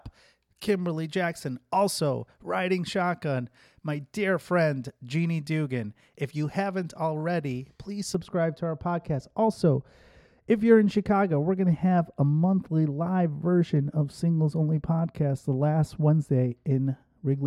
Kimberly Jackson, also riding shotgun, my dear friend, Jeannie Doogan. If you haven't already, please subscribe to our podcast. Also, if you're in Chicago, we're going to have a monthly live version of Singles Only Podcast the last Wednesday in